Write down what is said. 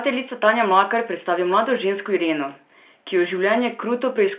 pisateljica Tanja Mlakar predstavi mlado žensko Ireno, ki jo življenje kruto